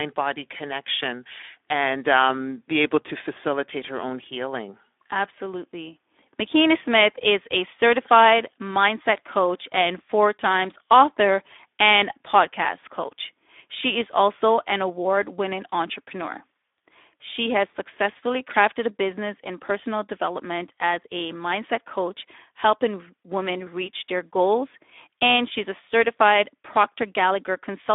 body connection and um, be able to facilitate her own healing. Absolutely. Makini Smith is a certified mindset coach and four times author and podcast coach. She is also an award winning entrepreneur. She has successfully crafted a business in personal development as a mindset coach, helping women reach their goals. And she's a certified Proctor Gallagher consultant